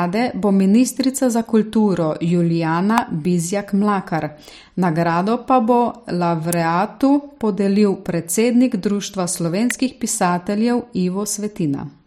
bo ministrica za kulturo Julijana Bizjak Mlakar, nagrado pa bo lavreatu podelil predsednik Društva slovenskih pisateljev Ivo Svetina.